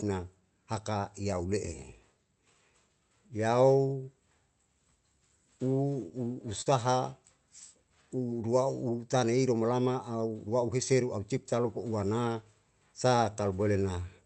na haka yau le'e, yau u u usaha u uruau u taneiru mlama au uwa'u heseru au cipta loko uana sa'a tal boleh na